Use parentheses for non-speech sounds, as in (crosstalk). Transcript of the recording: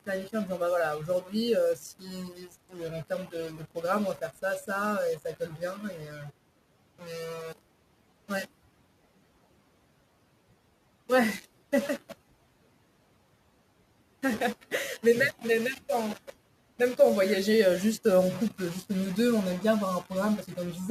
planifier en disant, bah voilà, aujourd'hui, euh, si, si- en termes de, de programme, on va faire ça, ça, et ça colle bien. Et, euh, mais euh, ouais, ouais. (laughs) Mais même, mais même quand, même quand on voyageait euh, juste euh, en couple, juste nous deux, on aime bien avoir un programme parce que, comme je disais,